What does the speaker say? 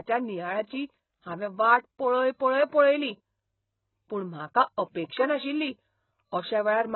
नियाळाची हांवें वाट पळय पळय पळयली. पूण म्हाका अपेक्षा नाशिल्ली अशा वेळार